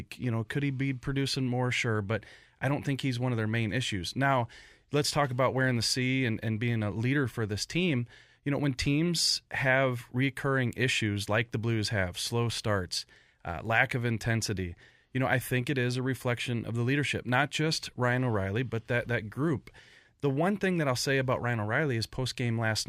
Like, you know, could he be producing more? Sure, but I don't think he's one of their main issues. Now, let's talk about wearing the C and, and being a leader for this team. You know, when teams have recurring issues like the Blues have, slow starts, uh, lack of intensity, you know, I think it is a reflection of the leadership, not just Ryan O'Reilly, but that that group. The one thing that I'll say about Ryan O'Reilly is post game last